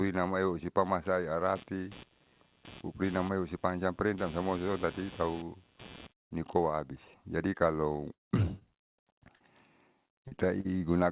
pupurina maeusipa masaearati pupurina maeusupan siam parenta samuaam orang tati tau nikoa abis jadi kalo itai gunakan